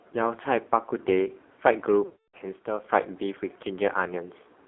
Yao Cai Bak Kut Teh Fried Garoupa and Stir Fried Beef with Ginger Onions